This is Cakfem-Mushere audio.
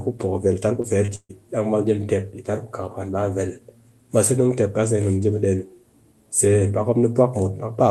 ku poko vel, tar ku feer tit, dang mu baa mu ji tep tar ku kakapaat ba vel, mwase ɗi mu tep kas dee ni mu ji mu dense, pak mop ni bwak mut, pak ba mop